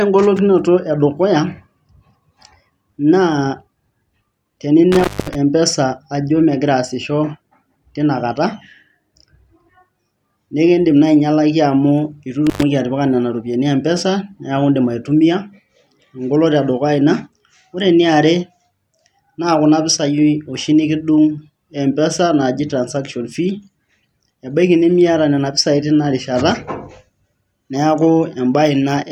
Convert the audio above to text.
engolokinoto edukuya naa teninepu mpesa ajo megira aasisho tinakata nkiindim naa ainyialaki amu itu itumoki atipika nena ropiyiani mpesa neeku indim aitumia engoloto edukuya ina ore ene are naa kuna pisai oshi nikidung mpesa naji transaction fee ebaiki nemiata nena pisai tina rishata neeku embae ina